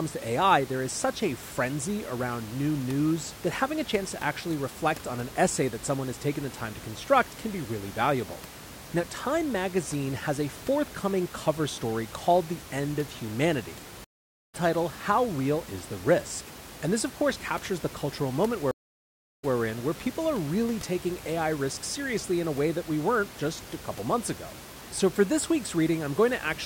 comes to AI, there is such a frenzy around new news that having a chance to actually reflect on an essay that someone has taken the time to construct can be really valuable. Now, Time magazine has a forthcoming cover story called The End of Humanity, subtitle How Real is the Risk? And this, of course, captures the cultural moment we're in, where people are really taking AI risks seriously in a way that we weren't just a couple months ago. So, for this week's reading, I'm going to actually